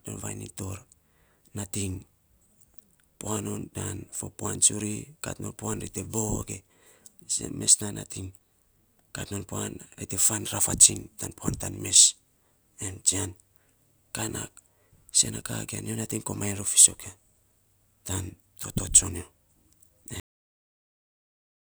vainy iny tor. Nurating pua no puan tsuri kat puan ai te boo ge mes naing fainy non puan tan rafatsiny. Ai na jian nyo nating komainy rou ya tan toto tsunyo.